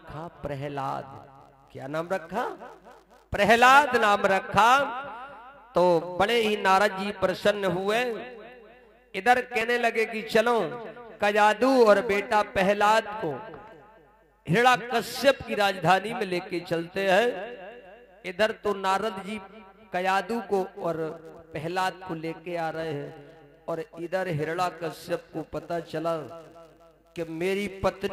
रखा प्रहलाद क्या नाम रखा प्रहलाद नाम रखा तो बड़े ही नारद जी प्रसन्न हुए इधर कहने लगे कि चलो कजादू और बेटा पहलाद को हिरणा कश्यप की राजधानी में लेके चलते हैं इधर तो नारद जी कयादू को और पहलाद को लेके आ रहे हैं और इधर हिरणा कश्यप को पता चला कि मेरी पत्नी